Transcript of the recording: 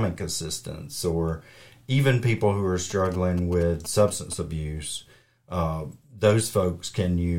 assistance or even people who are struggling with substance abuse uh, those folks can